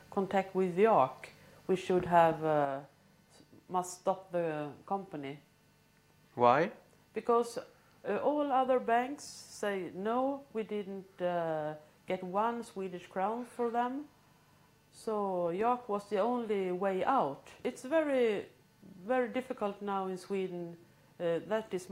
contact with the ark, we should have uh, must stop the company. Why? Because uh, all other banks say no, we didn't uh, get one Swedish crown for them. So JAK was the only way out. It's very, very difficult now in Sweden, uh, that is